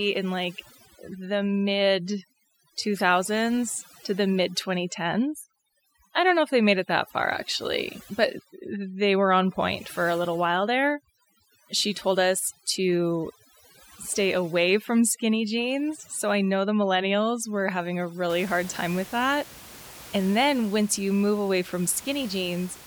in like the mid 2000s to the mid 2010s. I don't know if they made it that far actually, but they were on point for a little while there. She told us to stay away from skinny jeans. So I know the millennials were having a really hard time with that. And then once you move away from skinny jeans,